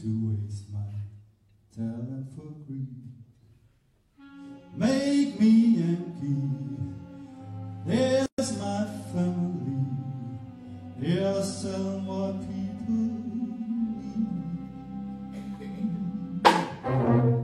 to waste my talent for greed. Make me Yankee, there's my family, there's someone